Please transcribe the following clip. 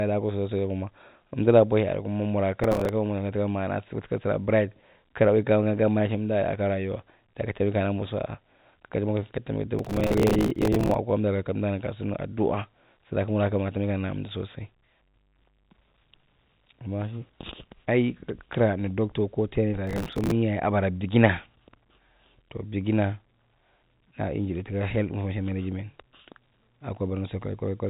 ladakwa sosai ma emdura bohi area kuma mura kira kwa murtasndi tuka maana tigi sira bribe kigra wi gaa banachin emduarae kwa yen yinawa aka emduaren kasumwa eduwa sura kumur ha kima ka taabi ka nana kandu sosai ama ai kira nir doctor ko tenis aren miyaye abara digina tow beginer naani hi jaddi tuku health management akwa borno state ko